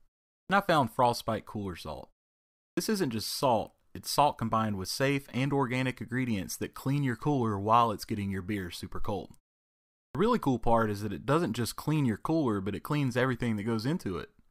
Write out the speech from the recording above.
Then I found Frostbite Cooler Salt. This isn't just salt, it's salt combined with safe and organic ingredients that clean your cooler while it's getting your beer super cold. The really cool part is that it doesn't just clean your cooler, but it cleans everything that goes into it.